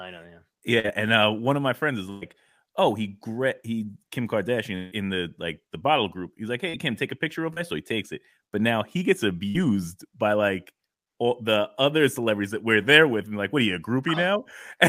I know, yeah. Yeah, and uh, one of my friends is like, "Oh, he gre- he Kim Kardashian's in the like the bottle group." He's like, "Hey, Kim, take a picture real fast." So he takes it, but now he gets abused by like all the other celebrities that we're there with, and like, "What are you a groupie now?" and